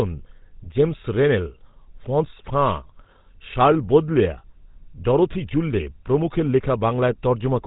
James Rennell, Frantz Fanon, Charles Baudelaire, Dorothee Soelle প্রমুখের লেখা বাংলায় তর্জমা